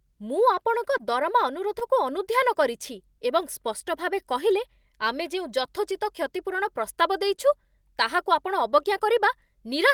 ମୁଁ ଆପଣଙ୍କ ଦରମା ଅନୁରୋଧକୁ ଅନୁଧ୍ୟାନ କରିଛି, ଏବଂ ସ୍ପଷ୍ଟ ଭାବେ କହିଲେ, ଆମେ ଯେଉଁ ଯଥୋଚିତ କ୍ଷତିପୂରଣ ପ୍ରସ୍ତାବ ଦେଇଛୁ, ତାହାକୁ ଆପଣ ଅବଜ୍ଞା କରିବା